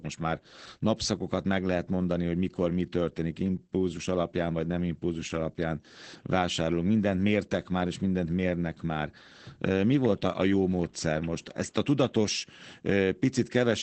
most már napszakokat meg lehet mondani, hogy mikor mi történik, impulzus alapján vagy nem impulzus alapján vásárlók. Mindent mértek már, és mindent mérnek már. Mi volt a jó módszer most? Ezt a tudatos, picit kevesebb